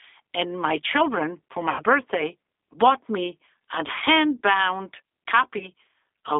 And my children, for my birthday, bought me a hand bound copy of